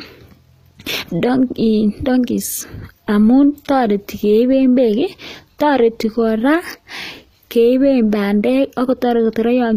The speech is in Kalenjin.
donkeys, amun toreti keiben beek ii, toreti kora keiben bandek ak kotoreti kora yon